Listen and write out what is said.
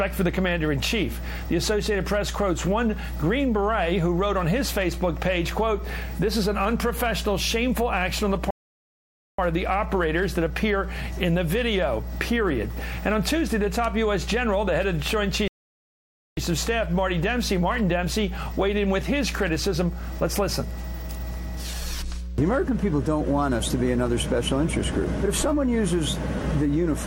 for the commander in chief. The Associated Press quotes one Green Beret who wrote on his Facebook page, quote, "This is an unprofessional, shameful action on the part of the operators that appear in the video." Period. And on Tuesday, the top U.S. general, the head of the Joint Chiefs of Staff, Marty Dempsey, Martin Dempsey, weighed in with his criticism. Let's listen. The American people don't want us to be another special interest group. But if someone uses the uniform,